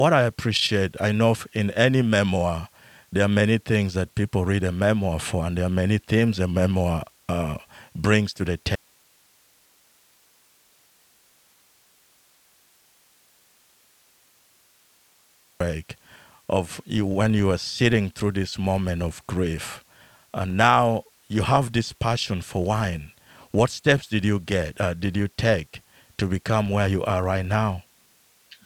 what I appreciate, I know in any memoir, there are many things that people read a memoir for, and there are many themes a memoir uh, brings to the table. break of you, when you were sitting through this moment of grief and uh, now you have this passion for wine. What steps did you get? Uh, did you take to become where you are right now?